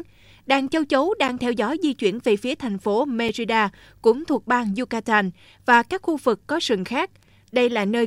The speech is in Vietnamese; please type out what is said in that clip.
Đàn châu chấu đang theo dõi di chuyển về phía thành phố Merida, cũng thuộc bang Yucatan, và các khu vực có sừng khác. Đây là nơi